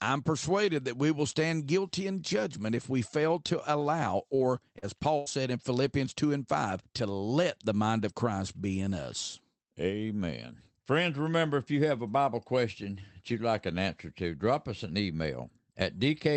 I'm persuaded that we will stand guilty in judgment if we fail to allow, or as Paul said in Philippians 2 and 5, to let the mind of Christ be in us. Amen. Friends, remember if you have a Bible question that you'd like an answer to, drop us an email at DK